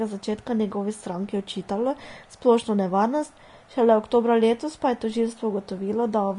začetka njegovi stranki očitalo splošno nevarnost, šele oktobra letos pa je tožilstvo ugotovilo, da